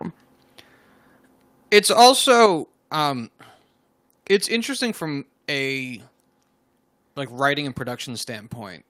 It's also, um, it's interesting from a like writing and production standpoint